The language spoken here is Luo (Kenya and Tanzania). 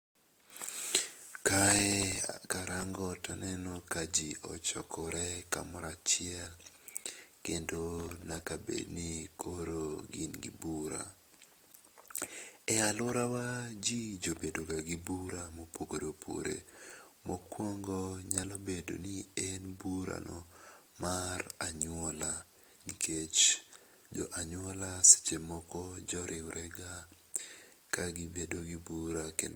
Kae ka araango to aneno ka ji ochokore ka moro achile nyaka bed ni koro gin gi bura. E aluora wa ji jabedo ga gi bura ma opogore opogore. Mokuongo nyalo bedo ni en bura no mar anyuola nikech jo anyuola seche moko jo riwre ga ka gi bedo gi bura kendo